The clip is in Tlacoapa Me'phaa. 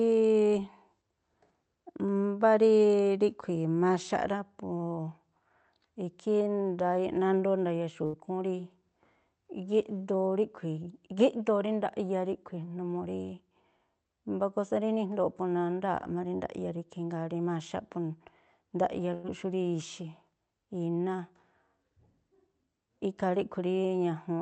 mbá rí ríꞌkhui̱ maxaꞌ rá, po ikhí nandoo nda̱ya̱xu̱u̱ ikhúún rí gíꞌdoo ríꞌkhui̱, gíꞌdoo rí ndaꞌya ríꞌkhui̱, numuu rí mbá kósá rí nijndooꞌ po nándáa̱ꞌ má rí ndaꞌya rí ikhí, jngáa̱ rí maxaꞌ po ndaꞌya rúꞌ, xú rí ixi̱, iná, ikhaa ríꞌkhui̱ rí ñajuunꞌ